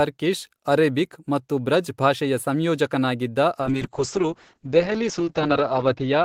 Turkish, Arabic ಮತ್ತು ಬ್ರಜ್ ಭಾಷೆಯ ಸಂಯೋಜಕನಾಗಿದ್ದ ಅಮೀರ್ ಖುಸ್ರು ದೆಹಲಿ ಸುಲ್ತಾನರ ಅವಧಿಯ